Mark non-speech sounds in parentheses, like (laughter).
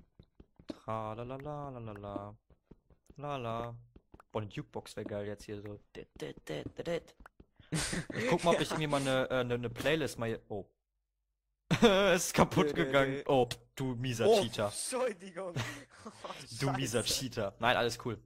Tralalalalalala. Lala. Boah, eine Jukebox wäre geil jetzt hier so. (laughs) Ich guck mal, ob ich irgendwie mal eine, eine, äh, ne Playlist mal hier. Oh. (laughs) ist kaputt gegangen. Oh, du mieser oh, Cheater. Entschuldigung. (laughs) Oh, du mieser Cheater. Nein, alles cool.